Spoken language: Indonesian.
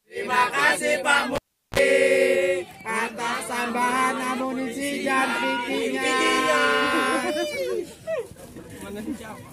Si Pak Mukri atas tambahan amunisi dan pikirnya.